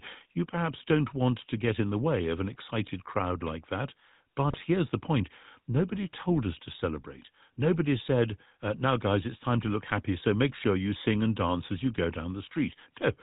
You perhaps don't want to get in the way of an excited crowd like that. But here's the point nobody told us to celebrate. Nobody said, uh, now, guys, it's time to look happy, so make sure you sing and dance as you go down the street. No,